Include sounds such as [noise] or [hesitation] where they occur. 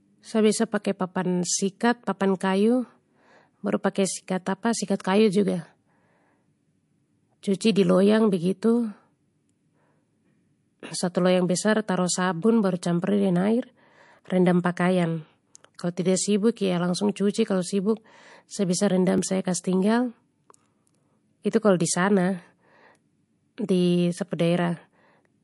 sa biasa pake papan sikat papan kayu, baru pake sikat [hesitation] sikat kayu juga. Cuci di loyang begitu, satu loyang besar taruh sabun baru campur de deng air, rendam pakaian, kalo tida sibuk yang langsung cuci kalo sibuk sa biasa rendam saja kas tinggal, itu kaau disana, di sa pu daerah.